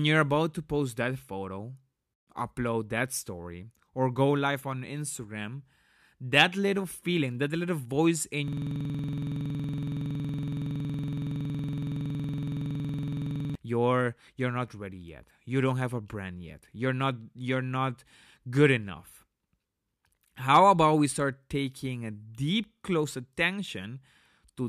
you're about to post that photo, upload that story, or go live on Instagram, that little feeling, that little voice in You're you're not ready yet. You don't have a brand yet. You're not you're not good enough. How about we start taking a deep close attention to